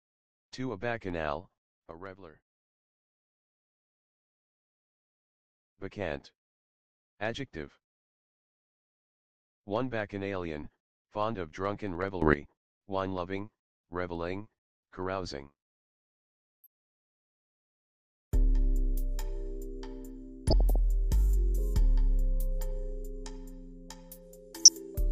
2. A bacchanal, a reveler. Bacchant. Adjective. 1. Bacchanalian, fond of drunken revelry, wine-loving, reveling, carousing.